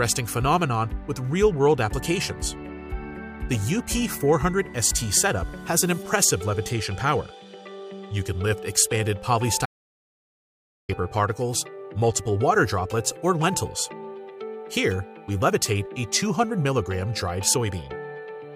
interesting phenomenon with real-world applications. The UP400ST setup has an impressive levitation power. You can lift expanded polystyrene paper particles, multiple water droplets, or lentils. Here, we levitate a 200 milligram dried soybean.